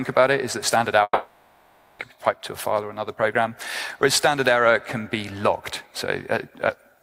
about it is that standard out piped to a file or another program. Whereas standard error can be logged. So at,